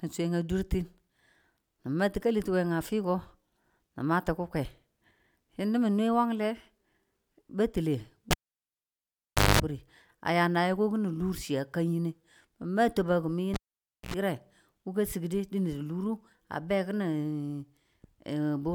ni swe a durtin, ni ma ti̱kalitu we a fiko ni ma ti̱ kukwer yinu min nwe wange bati̱le alobiri a ya nayeko ki̱nin lor ng chi a kan yinen ng ma twabaku mi yire ka sigdu dine luru a be ki̱nin